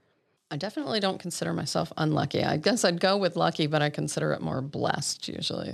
I definitely don't consider myself unlucky. I guess I'd go with lucky, but I consider it more blessed usually